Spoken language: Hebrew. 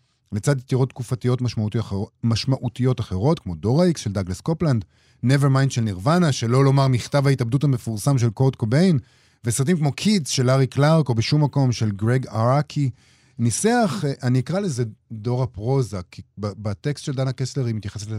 לצד יתירות תקופתיות משמעותיות אחרות, כמו דור ה-X של דאגלס קופלנד, Nevermind של נירוונה, שלא לומר מכתב ההתאבדות המפורסם של קורט קוביין, וסרטים כמו קידס של ארי קלארק, או בשום מקום של גרג אראקי, ניסח, אה, אני אקרא לזה דור הפרוזה, כי בטקסט של דנה קסלר היא מתייחסת לזה